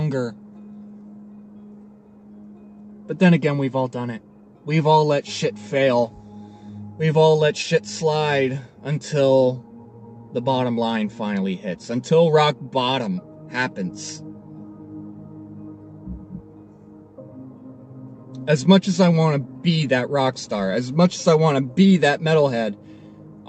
longer. But then again, we've all done it. We've all let shit fail. We've all let shit slide until the bottom line finally hits, until rock bottom happens. as much as I want to be that rock star, as much as I want to be that metalhead,